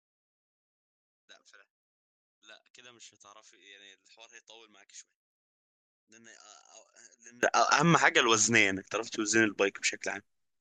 لا فلا لا كده مش هتعرفي يعني الحوار هيطول معاك شويه لان آه، آه، لان اهم حاجه الوزنيه انك تعرف توزن البايك بشكل عام